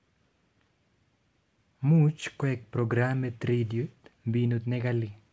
Much koek programitab radioit mbinut nekali